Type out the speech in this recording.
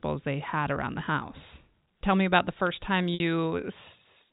they had around the house. Tell me about the first time you stood